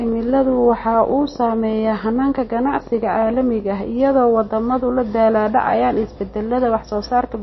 cimiladu waxa uu saameeyaa hannaanka ganacsiga caalamiga ah iyadoo waddamadu la daalaa dhacayaan isbeddellada wax soo saarka